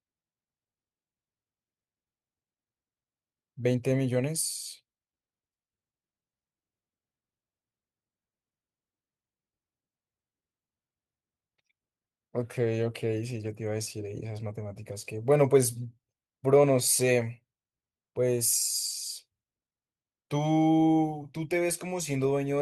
¿20 millones? Ok, ok, sí, yo te iba a decir eh, esas matemáticas que... Bueno, pues, bro, no sé. Pues, ¿tú, tú te ves como siendo dueño de